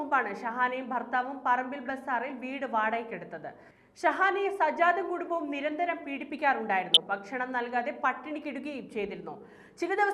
മുമ്പാണ് ഷഹാനയും ഭർത്താവും പറമ്പിൽ ബസാറിൽ വീട് വാടകയ്ക്കെടുത്തത് ഷഹാനെ സജാദും കുടുംബവും നിരന്തരം പീഡിപ്പിക്കാറുണ്ടായിരുന്നു ഭക്ഷണം നൽകാതെ പട്ടിണിക്കിടുകയും ചെയ്തിരുന്നു ചില